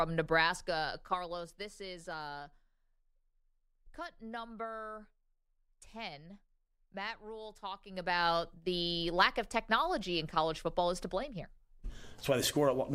from Nebraska. Carlos, this is uh, cut number 10. Matt Rhule talking about the lack of technology in college football is to blame here. That's why they score a lot,